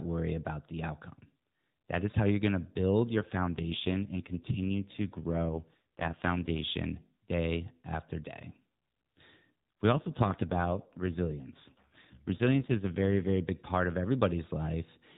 worry about the outcome. That is how you're going to build your foundation and continue to grow that foundation day after day. We also talked about resilience. Resilience is a very, very big part of everybody's life,